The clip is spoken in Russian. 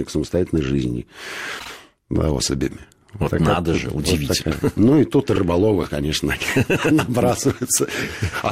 к самостоятельной жизни э, особями. Вот так надо как, же, удивительно. Вот ну и тут рыболовы, конечно, набрасываются.